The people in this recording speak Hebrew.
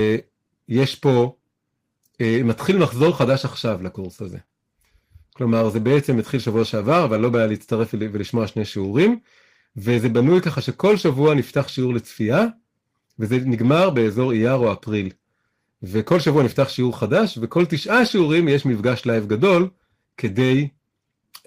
אה, יש פה, אה, מתחיל מחזור חדש עכשיו לקורס הזה. כלומר, זה בעצם התחיל שבוע שעבר, אבל לא בעיה להצטרף ולשמוע שני שיעורים, וזה בנוי ככה שכל שבוע נפתח שיעור לצפייה, וזה נגמר באזור אייר או אפריל. וכל שבוע נפתח שיעור חדש, וכל תשעה שיעורים יש מפגש לייב גדול, כדי